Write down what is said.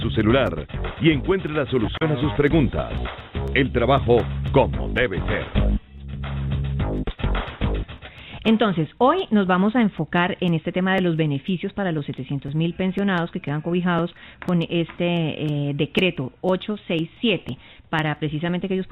su celular y encuentre la solución a sus preguntas. El trabajo como debe ser. Entonces, hoy nos vamos a enfocar en este tema de los beneficios para los 700 mil pensionados que quedan cobijados con este eh, decreto 867 para precisamente que ellos